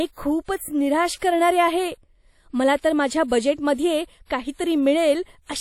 हे खूपच निराश करणारे आहे. मला तर माझ्या बजेटमध्ये काहीतरी मिळेल